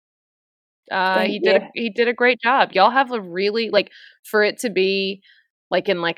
Uh, he did a he did a great job. Y'all have a really like for it to be like in like